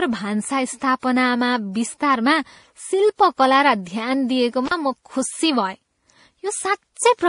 भान्सा स्थापनामा विस्तारमा शिल्पकला र ध्यान दिएकोमा म खुसी भएँ। यो साँच्चै